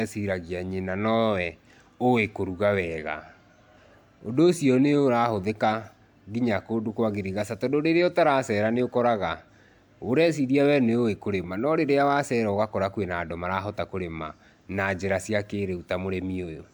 eciragia atĩ nyina nowe ũĩ kũruga wega, ũndũ ũcio nĩ ũrahũthĩka nginya kũndũ kwa ngirigaca tondũ rĩrĩa ũtaracera ũreciria nĩũĩ kũrĩma, no rĩrĩa wacera ũgakora kwĩna andũ marahota kũrĩma na njĩra cia kĩrĩu ta mũrĩmi ũyũ.